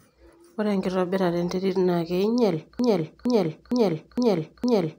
ore enkitobirata enterit naa keing'iel